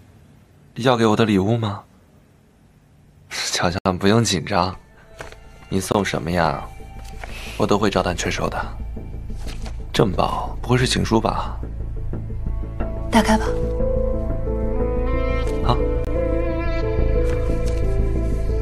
要给我的礼物吗？乔乔，不用紧张，你送什么呀，我都会照单全收的。这么薄，不会是情书吧？打开吧。